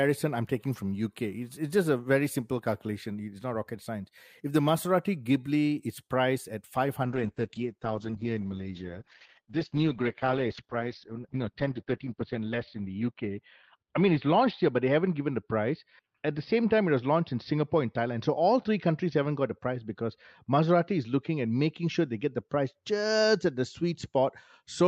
comparison I'm taking from UK, it's, it's just a very simple calculation. It's not rocket science. If the Maserati Ghibli is priced at 538,000 here in Malaysia, this new Grecale is priced, you know, 10 to 13% less in the UK. I mean, it's launched here, but they haven't given the price at the same time, it was launched in Singapore and Thailand. So all three countries haven't got a price because Maserati is looking at making sure they get the price just at the sweet spot so